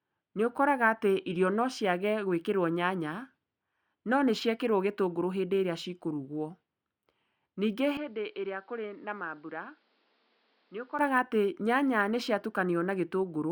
nĩũkoraga atĩ irio nociage gwĩkĩrwo nyanya no nĩciekĩrwo gĩtũngũrũ hĩndĩ ĩrĩa cikũrugwo. Ningĩ hĩndĩ ĩrĩa kũrĩ na mambũra nĩũkoraga atĩ nyanya nĩciatukanio na gĩtũngũrũ